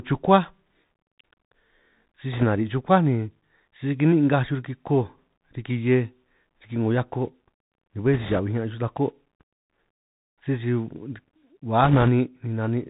chukuáj sisi nari' chukuáj ni sisi si kini'in' ngaj xuj, riki koj riki hiej riki 'ngo hiako' bé si cha'huij ñan xuj tako' sisi baj nanin' ni nanin'